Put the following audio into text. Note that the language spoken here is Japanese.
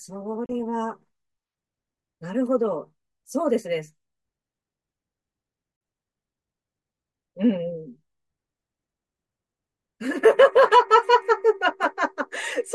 それは、なるほど。そうですね。うん。